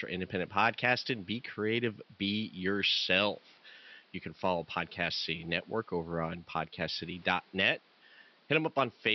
for independent podcasting. Be creative, be yourself. You can follow Podcast City Network over on podcastcity.net. Hit them up on